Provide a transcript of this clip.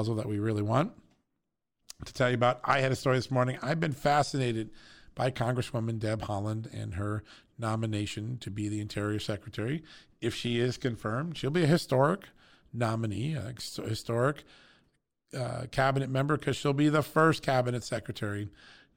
puzzle that we really want to tell you about. I had a story this morning. I've been fascinated by Congresswoman Deb Haaland and her nomination to be the Interior Secretary. If she is confirmed, she'll be a historic nominee, a historic uh, cabinet member because she'll be the first cabinet secretary